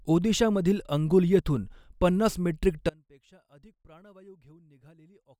ओदिशामधील अङ्गुल येथून पन्नास मेट्रिक